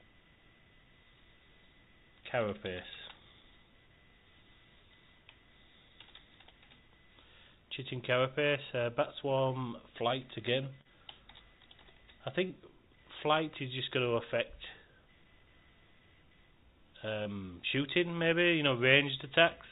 Carapace. Chitin Carapace, uh, Batswarm Flight again. I think Flight is just going to affect um, shooting, maybe, you know, ranged attacks.